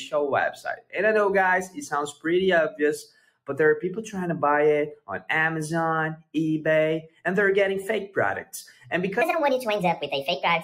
website. And I know guys, it sounds pretty obvious, but there are people trying to buy it on Amazon, eBay, and they're getting fake products. And because I don't want you to end up with a fake product